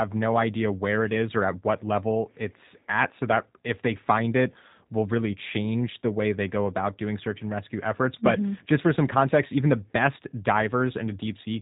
have no idea where it is or at what level it's at, so that if they find it, will really change the way they go about doing search and rescue efforts. But mm-hmm. just for some context, even the best divers in a deep sea